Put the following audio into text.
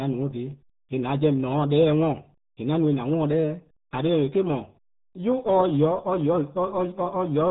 'an no on dhih-', :yee' :an 'jeh :mor :on se deh-dih 'worn, 'an no-eh :an 'worn deh-dih, :eh :korn dhih-eh:, eh-: 'dhu, 'yu :or yi-a 'de